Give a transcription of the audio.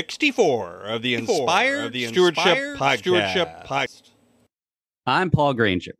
of the Inspired Stewardship Podcast. I'm Paul Granger.